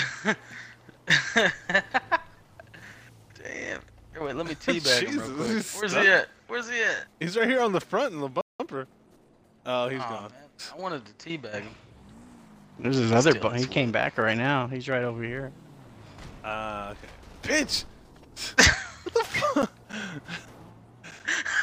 Damn. Here, wait, let me teabag him real quick. Where's he at? Where's he at? He's right here on the front in the bumper. Oh, he's oh, gone. Man. I wanted to teabag him. There's other butt. He came back right now. He's right over here. Uh, okay. Bitch! what the